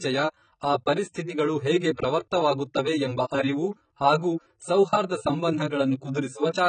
ಪರಿಚಯ, ಆ ಪರಿಸ್ಥಿತಿಗಳು ಹೇಗೆ ಪ್ರವರ್ತವಾಗುತ್ತವೆ ಎಂಬ ಅರಿವು ಹಾಗೂ ಸೌಹಾರ್ದ ಸಂಬಂಧಗಳನ್ನು ಕುದುರಿಸುವ